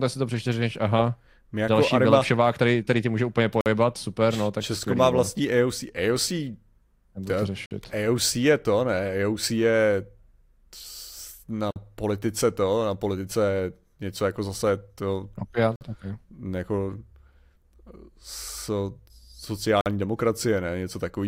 tak si to přečteš, aha. My jako Další Areva... vylepšová, který, který tě může úplně pojebat, super, no tak Česko má no. vlastní AOC. AOC to řešit. AOC je to, ne? AOC je na politice to, na politice něco jako zase to... Opiat, no, okay. Jako eh, so, sociální demokracie, ne? Něco takového